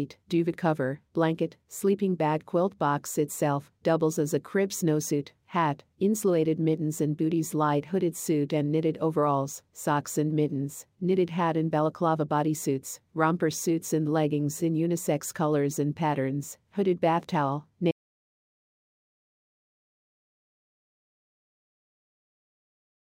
duvet cover, blanket, sleeping bag quilt box itself, doubles as a crib snowsuit, hat, insulated mittens and booties light hooded suit and knitted overalls, socks and mittens, knitted hat and balaclava bodysuits, romper suits and leggings in unisex colors and patterns, hooded bath towel, nail